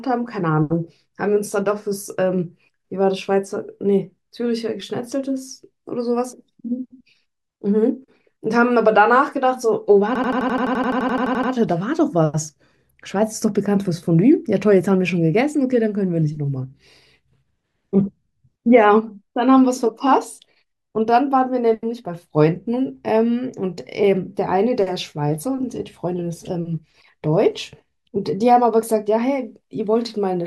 haben, keine Ahnung, haben wir uns dann doch fürs, ähm, wie war das Schweizer, nee, Züricher Geschnetzeltes oder sowas. Mhm. Und haben aber danach gedacht, so, oh, warte, da war doch was. Schweiz ist doch bekannt fürs Fondue. Ja, toll, jetzt haben wir schon gegessen. Okay, dann können wir nicht nochmal. Ja, dann haben wir es verpasst. Und dann waren wir nämlich bei Freunden. Ähm, und ähm, der eine, der ist Schweizer und die Freundin ist ähm, Deutsch. Und die haben aber gesagt, ja, hey, ihr wolltet mal in der